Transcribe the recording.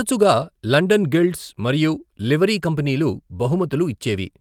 తరచుగా London guilds మరియు livery కంపెనీలు బహుమతులు ఇచ్చేవి.